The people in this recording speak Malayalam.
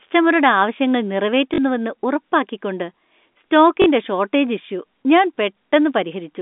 കസ്റ്റമറുടെ ആവശ്യങ്ങൾ നിറവേറ്റുന്നുവെന്ന് ഉറപ്പാക്കിക്കൊണ്ട് സ്റ്റോക്കിന്‍റെ ഷോർട്ടേജ് ഇഷ്യൂ ഞാൻ പെട്ടന്ന് പരിഹരിച്ചു.